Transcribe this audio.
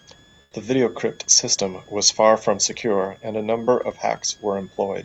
The VideoCrypt system was far from secure and a number of hacks were employed.